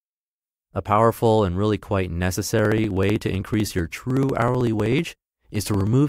A powerful and really quite necessary way to increase your true hourly wage is to remove